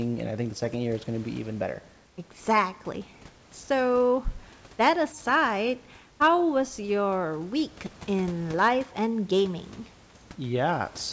and I think the second year is going to be even better. Exactly. So, that aside, how was your week in life and gaming? Yeah,